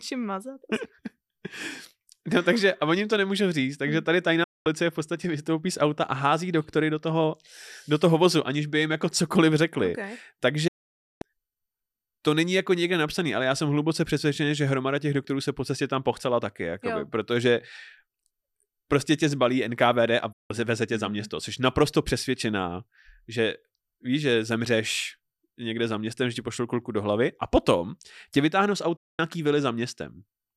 něčím mazat? No takže, a oni jim to nemůžou říct, takže tady tajná policie v podstatě vystoupí z auta a hází doktory do toho, do toho vozu, aniž by jim jako cokoliv řekli. Okay. Takže to není jako někde napsaný, ale já jsem hluboce přesvědčený, že hromada těch doktorů se po cestě tam pochcela taky, jakoby, protože prostě tě zbalí NKVD a voze, veze tě za mhm. město. Jsi naprosto přesvědčená, že víš, že zemřeš někde za městem, že ti pošlou kulku do hlavy a potom tě vytáhnou z auta nějaký vily za městem.